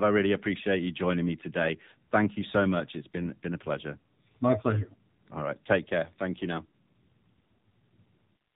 I really appreciate you joining me today. Thank you so much. It's been been a pleasure. My pleasure. All right. Take care. Thank you now.